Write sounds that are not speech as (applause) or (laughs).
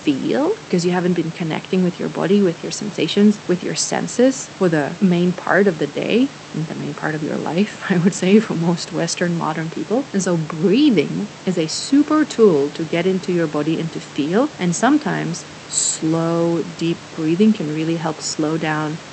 feel because you haven't been connecting with your body, with your sensations, with your senses for the main part of the day, the main part of your life, (laughs) I would say, for most Western modern people. And so breathing is a super tool to get into your body and to feel. And sometimes slow, deep breathing can really help slow down